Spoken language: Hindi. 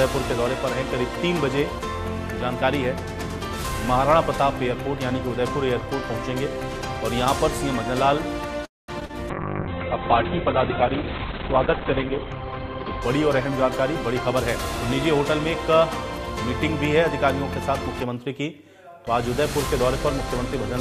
उदयपुर के दौरे पर हैं करीब तीन बजे जानकारी है महाराणा प्रताप एयरपोर्ट यानी कि उदयपुर एयरपोर्ट पहुंचेंगे और यहाँ पर सीएम भजनलाल का पार्टी पदाधिकारी स्वागत करेंगे बड़ी और अहम जानकारी बड़ी खबर है तो निजी होटल में एक मीटिंग भी है अधिकारियों के साथ मुख्यमंत्री की तो आज उदयपुर के दौरे पर मुख्यमंत्री भजनलाल